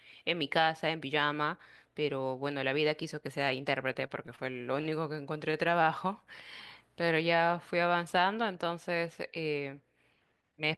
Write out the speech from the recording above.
en mi casa, en pijama, pero bueno, la vida quiso que sea intérprete porque fue lo único que encontré trabajo, pero ya fui avanzando, entonces eh, me